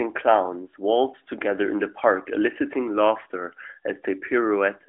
clowns waltzed together in the park eliciting laughter as they pirouetted.